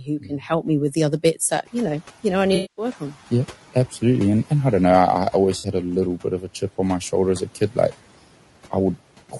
who mm. can help me with the other bits that, you know, you know, I need work on. Yeah, absolutely. And and I don't know, I, I always had a little bit of a chip on my shoulder as a kid. Like I would